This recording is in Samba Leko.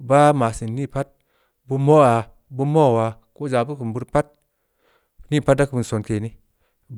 bah maa seun nii pat, beu moyaa, beu mou yaa, ko zong aah beu kum beu rii pat. Ni pat da kum sonke ni,